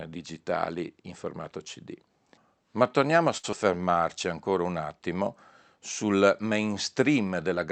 digitali in formato CD. Ma torniamo a soffermarci ancora un attimo sul mainstream della